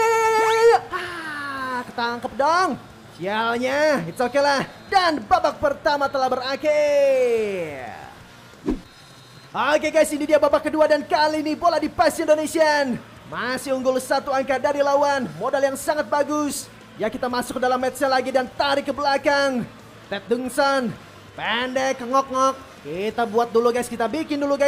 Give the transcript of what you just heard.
ya ya, ya. ah ketangkep dong sialnya it's okay lah dan babak pertama telah berakhir Oke okay guys, ini dia babak kedua dan kali ini bola di pas Indonesian. Masih unggul satu angka dari lawan, modal yang sangat bagus. Ya kita masuk ke dalam matchnya lagi dan tarik ke belakang. Ted Dungsan. Pendek, ngok-ngok. Kita buat dulu guys, kita bikin dulu guys